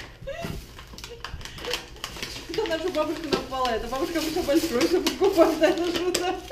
Это наша бабушка напала? Это бабушка обычно большой, чтобы покупать, да, это что-то.